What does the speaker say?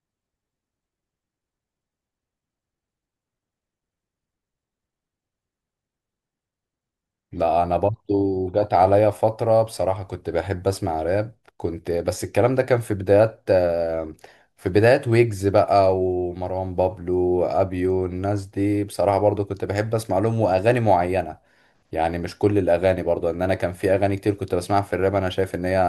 لا انا برضو جت عليا فتره بصراحه كنت بحب اسمع راب كنت بس الكلام ده كان في بدايات آه، في بدايات ويجز بقى ومروان بابلو ابيو الناس دي بصراحه برضو كنت بحب اسمع لهم واغاني معينه يعني مش كل الاغاني برضو ان انا كان في اغاني كتير كنت بسمعها في الراب انا شايف ان هي